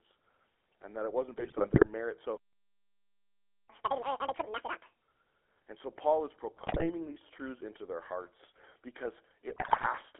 And that it wasn't based on their merit, so that they didn't earn it and they couldn't mess it up. And so Paul is proclaiming these truths into their hearts because it has to